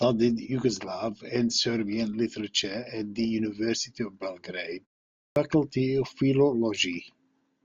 studied Yugoslav and Serbian literature at the University of Belgrade Faculty of Philology.